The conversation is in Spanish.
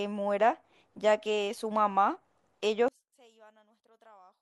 muera, ya que su mamá, ellos se iban a nuestro trabajo